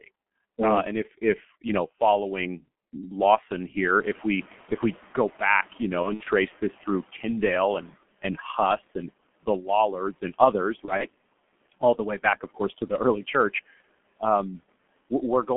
Uh, mm. and if if you know, following Lawson here, if we if we go back, you know, and trace this through Tyndale and and Huss and the Lollards and others, right? All the way back, of course, to the early church. Um, we're